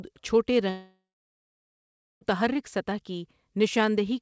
چھوٹے متحرک سطح کی نشاندہی